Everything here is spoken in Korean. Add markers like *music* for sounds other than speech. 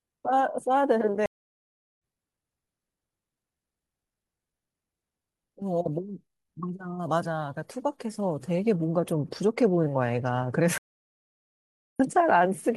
써야, 써야 되는데, 어, 뭔- 맞아, 맞아. 그러니까 투박해서 되게 뭔가 좀 부족해 보이는 거야, 애가. 그래서 *laughs* 잘 안 쓰게